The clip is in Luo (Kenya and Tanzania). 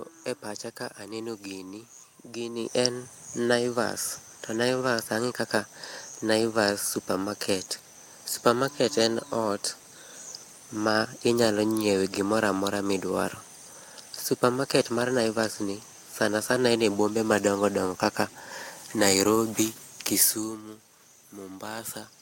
e pacha ka aneno gini, gini en Naivas. To Naivas ang'e kaka Naivas supermarket. Supermarket en ot ma inyalo nyiewe gimoro amora midwaro. Supermarket mar Naivas ni sana sana en e bombe madongo dongo kaka Nairobi, Kisumu, Mombasa,